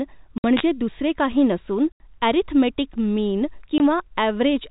म्हणजे दुसरे काही नसून ॲरीथमेटिक मीन किंवा ॲव्हरेज